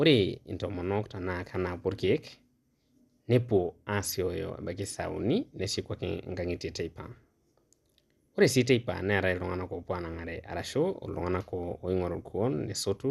Ore intomonok tanaa kenapu ilkeek nepuo aasioyo ebaiki isaa uni, nesieieku ake inkang'itie teipa. Ore sii teipa neatai iltung'ana oopuo aanang'are aresho iltung'ana oing'oru koon nesotu